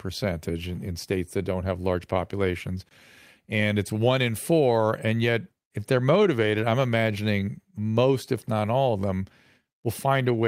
percentage in, in states that don't have large populations. And it's one in four. And yet, if they're motivated, I'm imagining most, if not all of them, will find a way